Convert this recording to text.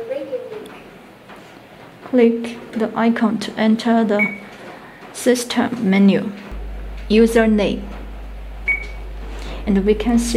Click the icon to enter the system menu, username, and we can see